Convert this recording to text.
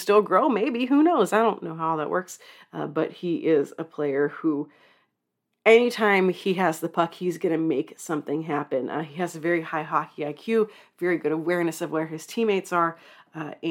still grow? Maybe. Who knows? I don't know how that works. Uh, but he is a player who anytime he has the puck, he's going to make something happen. Uh, he has a very high hockey IQ, very good awareness of where his teammates are, uh,